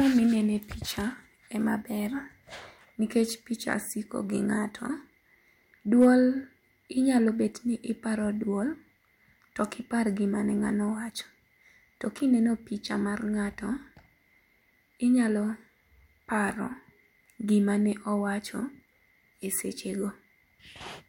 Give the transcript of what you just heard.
mineno e picha ema ber nikech [cs|picha siko gi ng'ato. Duol, inyalo bet ni iparo duol, to ok ipar gimane ng'ano owacho. To ka ineno picha mar ng'ato, inyalo paro gima ne owacho esechego.